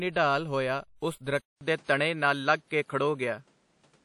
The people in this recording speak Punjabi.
ਨਿਢਾਲ ਹੋਇਆ ਓਸ ਦਰਖ਼ਤ ਦੇ ਤਣੇ ਨਾਲ ਲੱਗ ਕੇ ਖੜੋ ਗਿਆ .